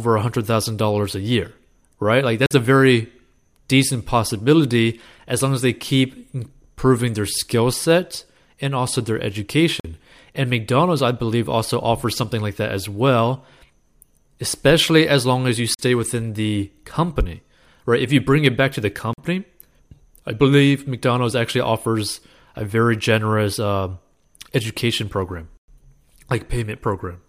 over $100,000 a year, right? Like that's a very decent possibility as long as they keep improving their skill set and also their education. And McDonald's, I believe, also offers something like that as well, especially as long as you stay within the company, right? If you bring it back to the company, I believe McDonald's actually offers a very generous uh, education program, like payment program.